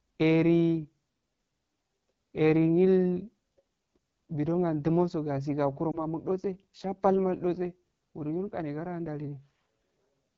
Ehh-rri, ehri mil bido andu masil gasi gokuro ma mudose sha pal ma ilduse